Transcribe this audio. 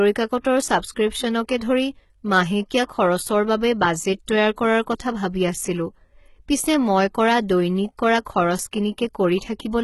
কাকতৰ ছাবস্ক্ৰিপশ্যনকে ধৰি মাহেকীয়া খৰচৰ বাবে বাজেট তৈয়াৰ কৰাৰ কথা ভাবি আছিলো পিছে মই কৰা দৈনিক কৰা খৰচখিনিকে কৰি থাকিব